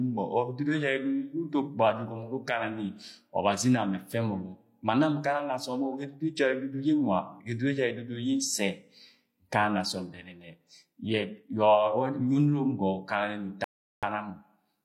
mọ ẹdudu ẹjara ẹdudu yu uda ukpuga jẹ ugọmọ uru ukana ni ọbazi ina mẹ ẹfẹ mọ ọbọk ma nam nkana ni asọm o ẹdudu ẹjare ẹdudu yi nwa, ge ẹdudu ẹjarẹ ẹdudu yẹ nsẹ nkana ni asọm dẹnẹnẹ, yet wọ onurom gwo ukana nini uta nkana mọ